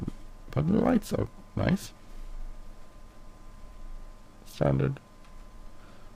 but the lights are nice. Standard.